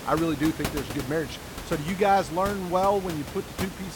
I really do think there's a good marriage. So, do you guys learn well when you put the two pieces